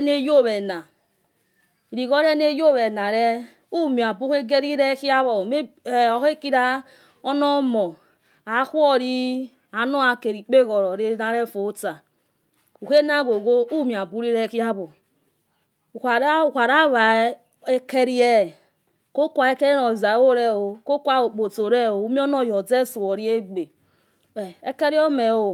noyo. owena. iilikhoue na yo. owena le umoabukhegerirekhiwo, okhekila ono omo akhuoli onoyakelo ekpeholor renarefotsa. ukhenagho umiaburire kwawo. urawa ekelie kokua ekewe ozarvole o. kekua. opotso leo. onoga ozesklia egbe. ekeliomoh